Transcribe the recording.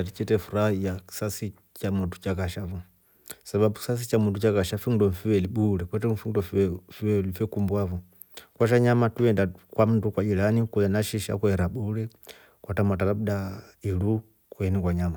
chete furaha ya kisasi chya motu cha kasha fo `sababu kisasi cha motu cha kasha findo fiveli buure kwetre findo five fiveli fekumbwa fo kwasha na nyama tuve enda kwa mndu kwa jirani kolya ashinsha kweere buure kwatramatra labdaa iru kweeningwa nyama,